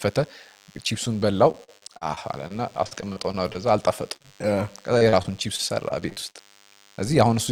ከፈተ፣ ቺፕሱን በላው አለና አስቀምጠውና ወደዛ አልጣፈጠው። ከዛ የራሱን ቺፕስ ሰራ ቤት ውስጥ እዚህ አሁን እሱ